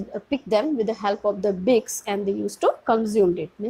uh, pick them with the help of the beaks and they used to consume it